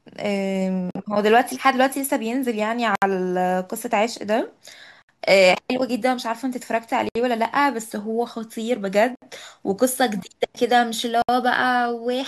آم، هو دلوقتي لحد دلوقتي لسه بينزل يعني على ال- قصة عشق ده آه، حلو جدا مش عارفه انت اتفرجتي عليه ولا لأ بس هو خطير بجد وقصه جديده كده مش اللي هو بقى واحد